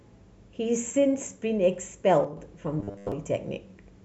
he since been expelled from the polytechnic